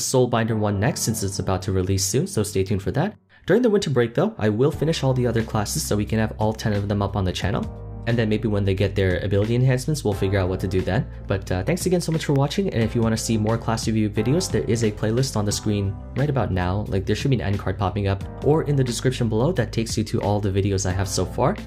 Soulbinder one next since it's about to release soon, so stay tuned for that. During the winter break though, I will finish all the other classes so we can have all 10 of them up on the channel. And then maybe when they get their ability enhancements, we'll figure out what to do then. But uh, thanks again so much for watching, and if you want to see more class review videos, there is a playlist on the screen right about now, like there should be an end card popping up, or in the description below that takes you to all the videos I have so far.